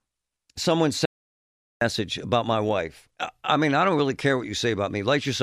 someone sent message about my wife. I, I mean, I don't really care what you say about me. Light yourself